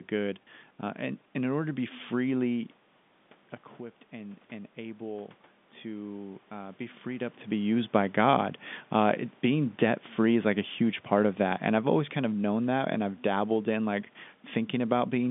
good, uh, and, and in order to be freely equipped and, and able to uh, be freed up to be used by God. Uh, it, being debt free is like a huge part of that. And I've always kind of known that. And I've dabbled in like thinking about being